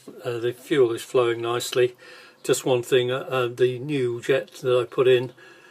Uh, the fuel is flowing nicely. Just one thing, uh, uh the new jet that I put in